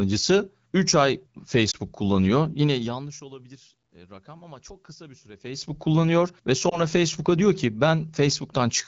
kullanıcısı 3 ay Facebook kullanıyor. Yine yanlış olabilir e, rakam ama çok kısa bir süre Facebook kullanıyor ve sonra Facebook'a diyor ki ben Facebook'tan